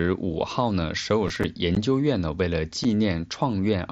五号呢，首尔市研究院呢为了纪念创院二